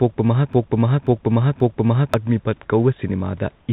ꯄꯣꯛꯄ ꯑꯒꯅꯤꯄꯊ ꯀꯧꯕ ꯁꯤꯅꯦꯃꯥꯗ